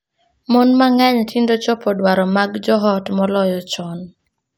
Mon mang'eny tinde chopo dwaro mag joot moloyo chon.